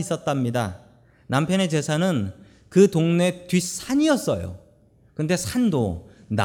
있었답니다. 남편의 재산은 그 동네 뒷산이었어요. 근데 산도